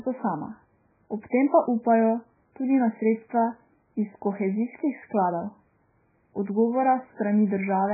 sama, ob tem pa upajo tudi na sredstva iz kohezijskih skladov, odgovora s strani države